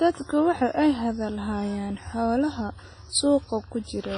Dadku waxa ay hadal hayaan xoolaha suuqa ku jira.